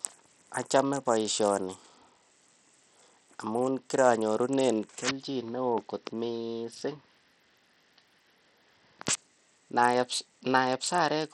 Ochome boisioni amun korinyorunen keljin kot missing ne oo kot missing, naep sarek